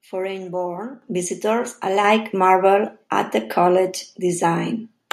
foreign-born visitors alike marveled at the College's design.